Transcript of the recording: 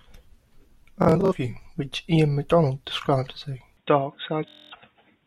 I love "you" which Ian MacDonald described as "a dark sidestep".